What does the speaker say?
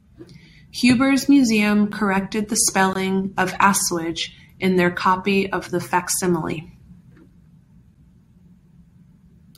Huber's Museum corrected the spelling of "assuage" in their copy of the facsimile.